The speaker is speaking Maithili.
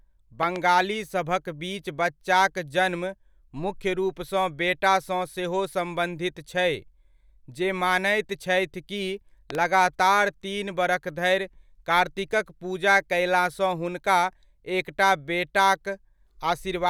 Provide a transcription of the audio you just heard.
बङालीसभक बीच बच्चाक जन्म मुख्य रूपसँ बेटासँ सेहो सम्बन्धित छै, जे मानैत छथि कि लगातार तीन बरख धरि कार्तिकक पूजा कयलासँ हुनका एकटा बेटाक आशीर्वाद